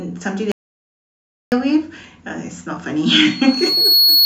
something with uh it's not funny